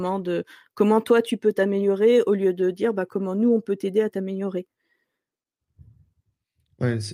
demandent euh, comment toi tu peux t'améliorer, au lieu de dire bah, comment nous on peut t'aider à t'améliorer. Ouais,